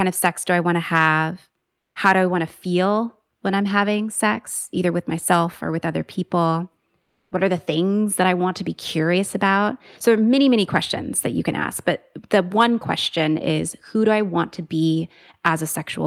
of sex do I want to have? How do I want to feel when I'm having sex, either with myself or with other people? What are the things that I want to be curious about? So there are many, many questions that you can ask. But the one question is who do I want to be as a sexual